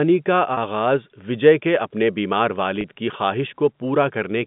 کا آغاز وجے کے اپنے بیمار والد کی خواہش کو پورا کرنے